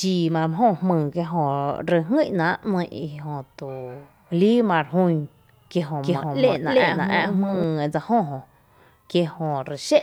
mali jó jmyy kiee’ jö, re ngý’náa’ ‘nýy’ o líí mare jun kiejö ma ‘lé’na ä’ jmý’ edse jö jo kiejö re xé’na